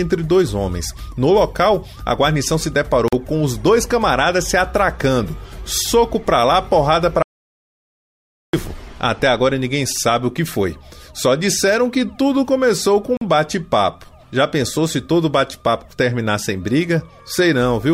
entre dois homens. No local, a guarnição se deparou com os dois camaradas se atracando. Soco pra lá, porrada pra motivo? Até agora ninguém sabe o que foi. Só disseram que tudo começou com bate-papo. Já pensou se todo bate-papo terminasse em briga? Sei não, viu?